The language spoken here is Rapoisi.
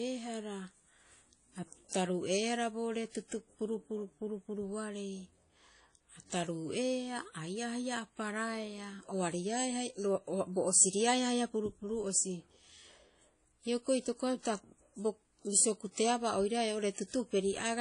abeehara hapita a taruu'ehara bo ore purupuruarei. A taruu'eaa aiaa haia a paraea oariaae haia bo osiriaa haia purupuru osi. Hioko'i itokopapita bisio kuteaba oiraae tutuperi aga